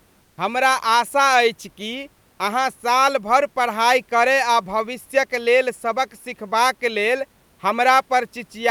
हमरा आशा अछि कि अहाँ साल भर पढ़ाई करय आ भविष्यक लेल सबक सीखबाक लेल हमरा पर